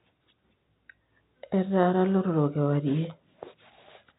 etaara ilotorrok kewarie